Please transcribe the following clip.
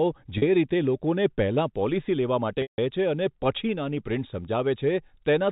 જે રીતે લોકોને પહેલા પોલિસી લેવા માટે કહે છે અને પછી નાની પ્રિન્ટ સમજાવે છે તેનાથી